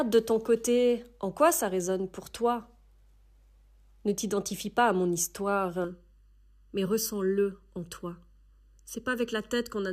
de ton côté en quoi ça résonne pour toi. Ne t'identifie pas à mon histoire, mais ressens-le en toi. C'est pas avec la tête qu'on